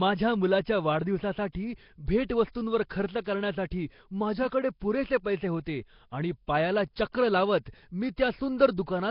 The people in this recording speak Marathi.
माझ्या मुलाच्या वाढदिवसासाठी भेटवस्तूंवर खर्च करण्यासाठी माझ्याकडे पुरेसे पैसे होते आणि पायाला चक्र लावत मी त्या सुंदर दुकानात